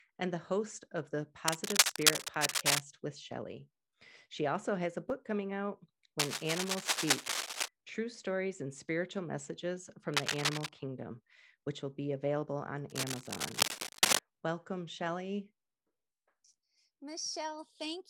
and the host of the Positive Spirit Podcast with Shelley. She also has a book coming out, When Animals Speak True Stories and Spiritual Messages from the Animal Kingdom, which will be available on Amazon. Welcome, Shelley. Michelle, thank